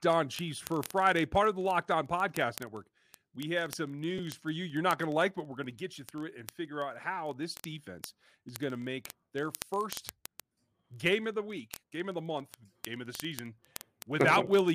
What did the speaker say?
On Chiefs for Friday, part of the Locked On Podcast Network. We have some news for you you're not going to like, but we're going to get you through it and figure out how this defense is going to make their first game of the week, game of the month, game of the season without Willie